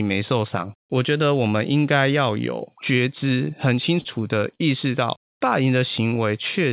没受伤。我觉得我们应该要有觉知，很清楚的意识到霸凌的行为确